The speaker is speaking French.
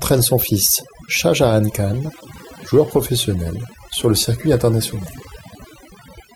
entraîne son fils Shahjahan Khan, joueur professionnel sur le circuit international.